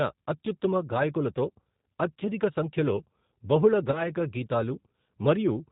అత్యుత్తమ గాయకులతో అత్యధిక సంఖ్యలో బహుళ గాయక గీతాలు మరియు